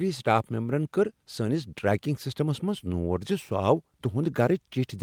staff ممبرن کٔر سٲنس ٹریکنگ سسٹمس منٛز نوٹ زِ سُہ آو تُہند گرٕ چٹھۍ